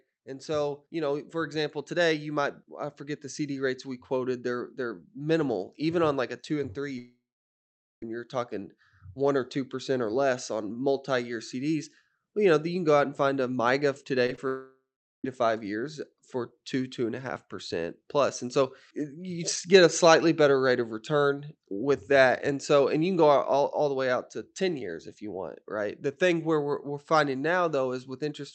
And so, you know, for example, today you might I forget the CD rates we quoted, they're they're minimal, even mm-hmm. on like a two and three year mean, you're talking one or two percent or less on multi year CDs. Well, you know, you can go out and find a MYGA today for to five years for two, two and a half percent plus. And so you get a slightly better rate of return with that. And so, and you can go all, all the way out to 10 years if you want, right? The thing where we're, we're finding now though is with interest